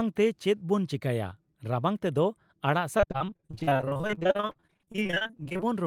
ᱨᱟᱵᱟᱝᱛᱮ ᱪᱮᱫ ᱵᱚᱱ ᱪᱤᱠᱟᱹᱭᱟ ᱨᱟᱵᱟᱝ ᱛᱮᱫᱚ ᱟᱲᱟᱜ ᱥᱟᱠᱟᱢ ᱡᱟ ᱨᱚᱦᱚᱭ ᱜᱟᱱᱚᱜ ᱤᱱᱟᱹ ᱜᱮᱵᱚᱱ